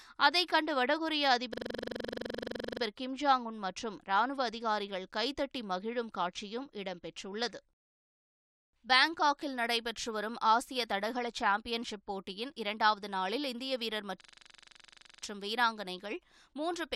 அதை கண்டு வடகொரிய அதிபர் கிம் ஜாங் உன் மற்றும் ராணுவ அதிகாரிகள் கைதட்டி மகிழும் காட்சியும் இடம்பெற்றுள்ளது பாங்காக்கில் நடைபெற்று வரும் ஆசிய தடகள சாம்பியன்ஷிப் போட்டியின் இரண்டாவது நாளில் இந்திய வீரர் மற்றும் வீராங்கனைகள் மூன்று